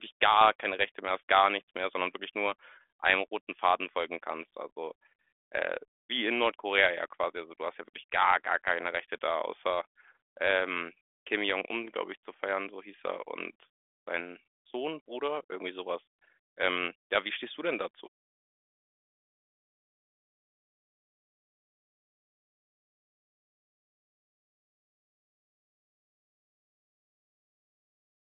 wirklich gar keine Rechte mehr hast, gar nichts mehr, sondern wirklich nur einem roten Faden folgen kannst. Also äh, wie in Nordkorea ja quasi. Also du hast ja wirklich gar, gar keine Rechte da, außer ähm, Kim Jong-un, glaube ich, zu feiern, so hieß er, und sein Sohn, Bruder, irgendwie sowas. Ähm, ja, wie stehst du denn dazu?